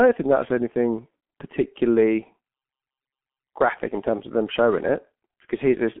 don't think that's anything particularly graphic in terms of them showing it because he just.